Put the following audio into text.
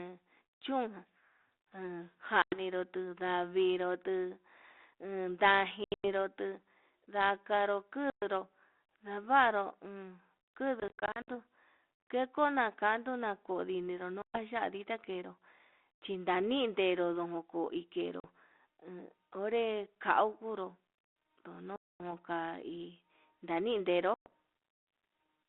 en chúnjan, njaniró tundava viduu tuu ondajinero tuundakanru unduru ndavaru uun kudu kanduu kekona kanduna kundiniró nuu ya'á, nadita kenro chinadi kenru dukuu uke'e he onré kankunró ondonojo ka'a hí ndanin nderó.